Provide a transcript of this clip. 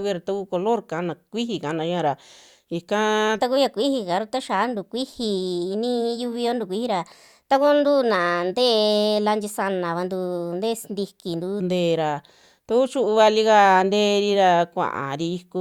ra. ta kuu color kaana kuiji kana xiara, ika taku ya kuijika ra ta xia tukuiji i'ini yiuviyo tukuiji ra, takuntu na te'e lanchi sanavantu, tee sintikitu tee ra, takuu chiu'u valika teeri ra kuari iku